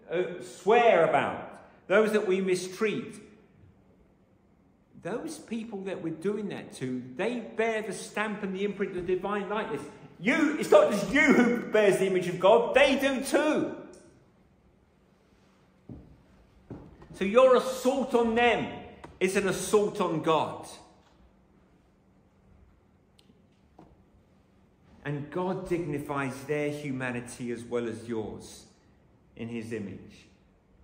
uh, swear about, those that we mistreat, those people that we're doing that to, they bear the stamp and the imprint of the divine likeness. You, it's not just you who bears the image of God, they do too. So your assault on them is an assault on God. And God dignifies their humanity as well as yours in his image.